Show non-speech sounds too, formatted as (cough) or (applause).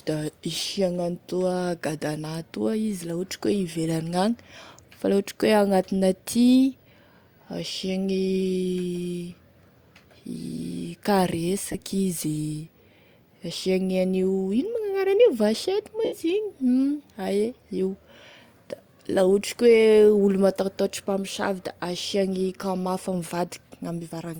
da isiagny an'itoa gadana toa izy laha ohatry ka ivelane agny fa la ohatry ka hoe agnatiny aty, asiagny (hesitation) karesaky izy asiagny an'io ino moa gn'agnaran'io vachette moa izy igny, hum ie io la ohatry ka hoe olo mataotaotry mpamosavy da asiagny kamafa mivadiky ame varangara